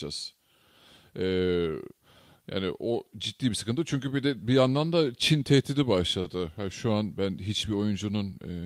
Ee, yani o ciddi bir sıkıntı. Çünkü bir de bir yandan da Çin tehdidi başladı. Yani şu an ben hiçbir oyuncunun e,